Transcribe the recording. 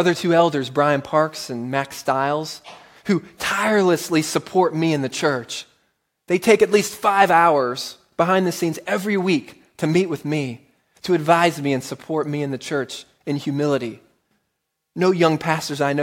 other two elders, Brian Parks and Max Stiles, who tirelessly support me in the church. They take at least five hours behind the scenes every week to meet with me, to advise me and support me in the church in humility. No young pastors I know